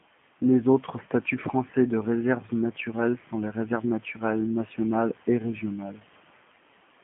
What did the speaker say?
Les autres statuts français de réserves naturelles sont les réserves naturelles nationales et régionales.